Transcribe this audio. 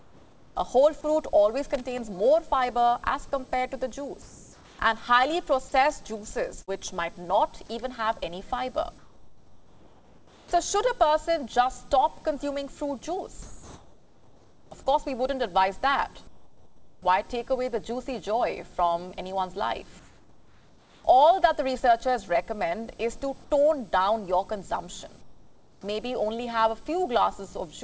a whole fruit always contains more fiber as compared to the juice and highly processed juices which might not even have any fiber. So should a person just stop consuming fruit juice? Of course, we wouldn't advise that. Why take away the juicy joy from anyone's life? All that the researchers recommend is to tone down your consumption. Maybe only have a few glasses of